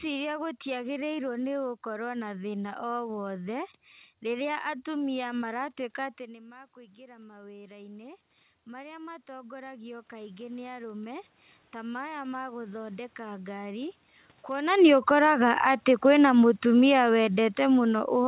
Ngwĩciria gũtiagĩrĩirwo nĩgũkorwo na thĩna o wothe, rĩrĩa atumia maratuĩka atĩ nĩmakũingara mawĩrainĩ, marĩa matongoragio kaingĩ nĩ arũme, ta maya magũthondeka ngari, kuona nĩũkoraga atĩ kwĩna mũtumia wendete mũno ũhoro